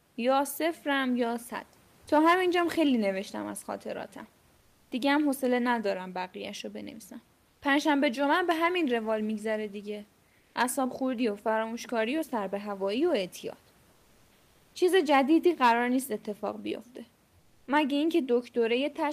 یا صفرم یا صد تا همینجام خیلی نوشتم از خاطراتم دیگه هم حوصله ندارم بقیهش رو بنویسم پنجشنبه جمعه به همین روال میگذره دیگه اصاب خوردی و فراموشکاری و سر به هوایی و اعتیاد چیز جدیدی قرار نیست اتفاق بیفته مگه اینکه دکتره یه